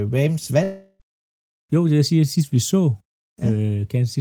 Rams vandt? Jo, det jeg siger, at sidst vi så ja. øh, Kansas City,